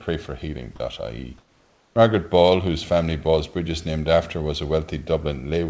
prayforhealing.ie. Margaret Ball, whose family Ballsbridge is named after, was a wealthy Dublin